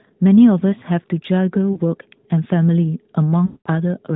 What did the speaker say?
many of us have to juggle work and family among other